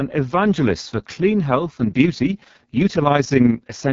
evangelist for clean health and beauty, utilizing essential